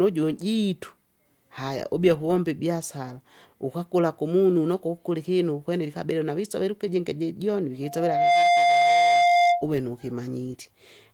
uju unnjitu. Haya ubie kuvomba ibiasala, ukakula kumunu unoko ukula ikinu ukwene ilikabira navisove iluga ijingi jijoni! ukisovera kikiluga ikyavene, ubwene uvukimanyiri,